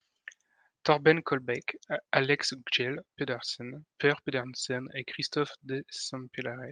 Torben Kølbæk, Alex Kjeld Pedersen, Per Pedersen et Christophe Desimpelaere